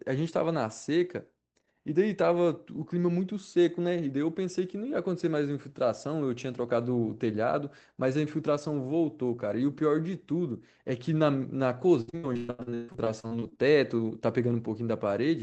a gente tava na seca e daí tava o clima muito seco, né? E daí eu pensei que não ia acontecer mais infiltração, eu tinha trocado o telhado, mas a infiltração voltou, cara. E o pior de tudo é que na, na cozinha onde tá dando infiltração no teto, tá pegando um pouquinho da parede,